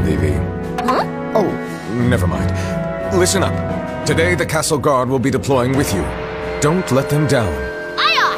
Vivi. Huh? Oh, never mind. Listen up. Today, the Castle Guard will be deploying with you. Don't let them down. Aye, aye!